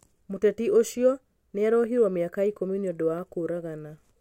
Mũteti ũcio nĩ arohirũo mĩaka ikũmi nĩ ũndũ wa kũũragana.